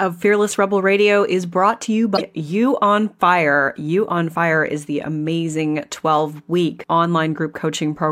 of Fearless Rebel Radio is brought to you You on Fire. You on Fire is the amazing 12 week online group coaching